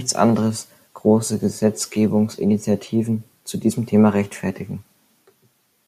nichts anderes große Gesetzgebungsinitiativen zu diesem Thema rechtfertigen.